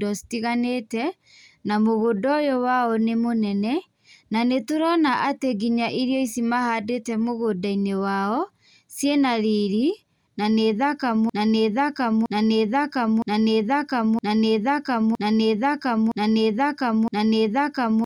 citiganĩte, na mũgũnda ũyũ wao nĩ mũnene. Na, nĩtũrona atĩ kinya irio ici mahandĩte mũgũnda-inĩ wao, ciĩna riri na nĩ thaka